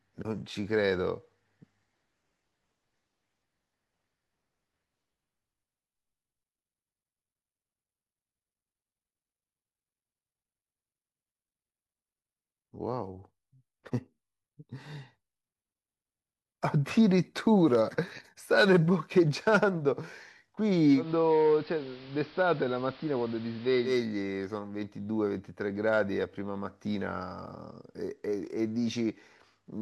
non ci credo. Wow. Addirittura state boccheggiando. Qui quando, cioè, d'estate la mattina quando ti svegli sono 22-23 gradi a prima mattina e, e- e dici,